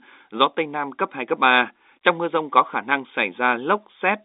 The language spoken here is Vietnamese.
gió Tây Nam cấp 2, cấp 3, trong mưa rông có khả năng xảy ra lốc, xét,